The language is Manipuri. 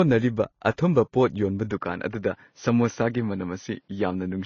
ꯌꯨꯝꯂꯣꯟꯅꯔꯤꯕ ꯑꯊꯨꯝꯕ ꯄꯣꯠ ꯌꯣꯟꯕ ꯗꯨꯀꯥꯟ ꯑꯗꯨꯗ ꯁꯃꯣꯁꯥꯒꯤ ꯃꯅꯝ ꯑꯁꯤ ꯌꯥꯝꯅ